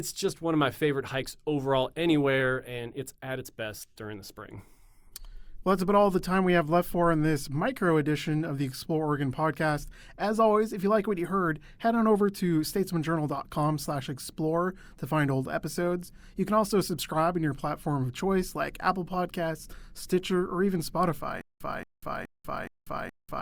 It's just one of my favorite hikes overall, anywhere, and it's at its best during the spring. Well, that's about all the time we have left for in this micro edition of the Explore Oregon podcast. As always, if you like what you heard, head on over to statesmanjournal.com slash explore to find old episodes. You can also subscribe in your platform of choice like Apple Podcasts, Stitcher, or even Spotify. from